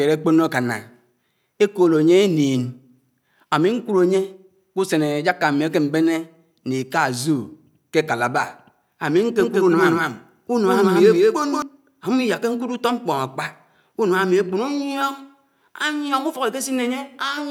ákpònò ákánà ékòlányé énín, ámì ñkùd ányé ùsén éják’ámì áké mbéné ní íká zoo ké calabar ámi. Ñké kùd ùnámám, ùnám ámì áákpòn, ámbò íyá ké ñkùtò ùtó mkpón ákpá, ùnám ámì ákpòn áyíóñ áyíóñ ùfók ekésíné ányé. áyíóñ